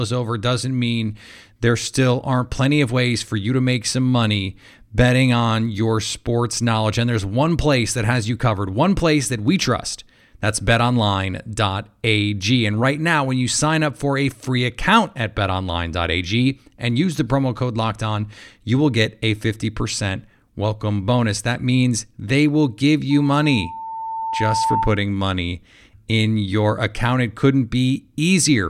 is over doesn't mean there still aren't plenty of ways for you to make some money betting on your sports knowledge. And there's one place that has you covered, one place that we trust. That's betonline.ag. And right now, when you sign up for a free account at betonline.ag and use the promo code locked on, you will get a 50% welcome bonus. That means they will give you money just for putting money in your account. It couldn't be easier.